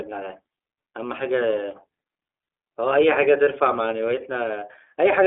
هشجع ده اهم حاجة اه اي حاجة ترفع معنويتنا اي حاجة